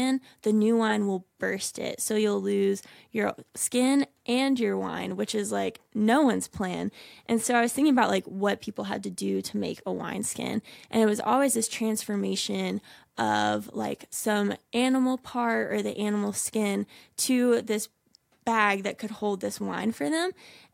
the new wine will burst it. So you'll lose your skin and your wine, which is like no one's plan. And so I was thinking about like what people had to do to make a wine skin, And it was always this transformation of like some animal part or the animal skin to this bag that could hold this wine for them.